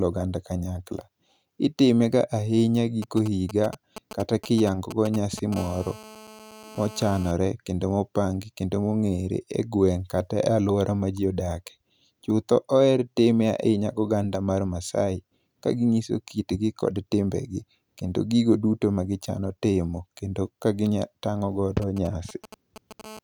oganda kanyakla. Itimega ahinya giko higa kata kiyango go nyasi moro mochanre kendo mopangi kendo mong'ere e gweng' kata e alwora ma ji odakie. chutho oher time ahinya goganda mar Maasai kaging'iso kitgi kot timbegi kendo gigo duto magichano timo, kendo kagitang'o godo nyasi.